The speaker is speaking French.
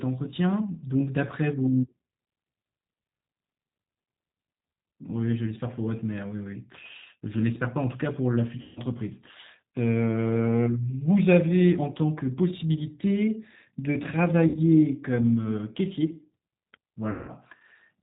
entretien. Donc, d'après vous, oui, je l'espère pour votre mère, oui, oui. Je l'espère pas, en tout cas pour la future entreprise. Euh, vous avez en tant que possibilité de travailler comme euh, caissier. Voilà.